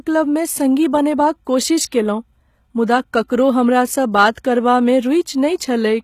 club में सङ्गी बनएबाक कोशिश केलहुँ मुदा ककरो हमरासँ बात करबामे रूचि नहि छलैक